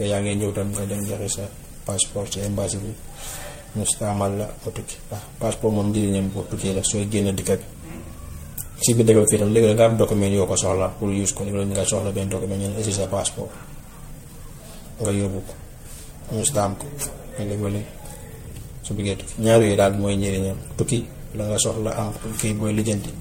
yaa ngee ñëw tam nga dem joxe sa passport ci embassy bi ñu stamp la nga tukki. Waa passport moom njëriñam pour tukki la sooy génn dëkka bi si bitti yow fii tam léegi dangaa am document yoo ko soxlaa pour use ko, mu ngi mel ni nga soxla benn document ñu ne indil sa passport nga yóbbu ko mu stamp ko su buggee tukki, ñaar yooyu daal mooy njëriñam tukki walla nga soxla am këyit booy lijjanti